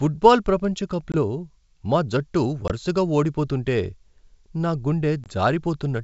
football ప్రపంచకప్‌లో మా జట్టు వరసగా ఓడిపోతుంటే నా గుండె జారిపోతున్నట్టు